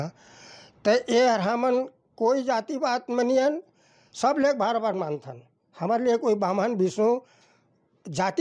हैं तो ये हमन कोई जातिवाद मनियन सब लोग भार मानथन हमारे लिए कोई ब्राह्मण विष्णु जाति